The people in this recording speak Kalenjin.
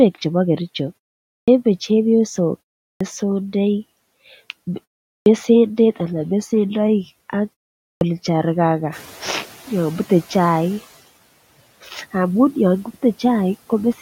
chebo kericho koibe chepyosok mesondoik ak olchargaga yon kibute chaik amun yon kibute chaik ko